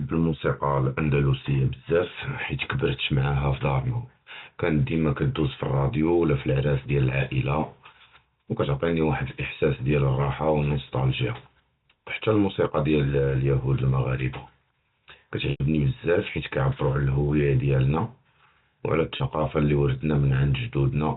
אֶל-מוּסִיקָה אֶל-אַנְדְּלוּסִיָה בְּזַבַּא, חַיַּת כִּבְּרְתּ מְעַאיהּ פִי-דָּארְנָא, כַּאנְת דִימָא כַּתְדוּז פִי-אֶל-רַדְּיו אוּ לָא פִי-אֶל-עֲרָאס דִיָּאל אֶל-עַאִילָה, וְכַתְעַטִּינִי וַחְדּ אֶל-אֶחְסָּאס דִיָּאל אֶל-רָרַחָה וְאֶל-מוּסְטַלְגִ'יָה. וְחַתּ אֶל-מוּסִיקָה דִיָּאל אֶל-יְהוּד אֶל-מַגַּרְבִיִּין, כַּתְעַגְּבּנִי בְּזַבַּא חַיַּת כִּיַּעְבְּרוּ עַל אֶל-הֻוִיָה דִיָּאלְנָא, וְעַל אֶל-תַּקַּאפָה לִי וָרֵתְנָא מִן עַנְד גְּדוּדְנָא,